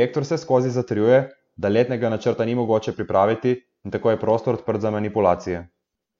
Direktor vseskozi zatrjuje, da letnega načrta ni mogoče pripraviti, in tako je prostor odprt za manipulacije.